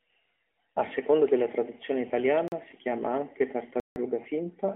A seconda della traduzione italiana si chiama anche Tartaruga Finta